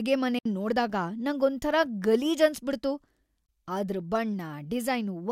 ಅಡ್ಗೆಮನೆನ್ ನೋಡ್ದಾಗ ನಂಗೊಂಥರ ಗಲೀಜ್‌ ಅನ್ಸ್‌ಬಿಡ್ತು. ಅದ್ರ್ ಬಣ್ಣ, ಡಿಸೈನು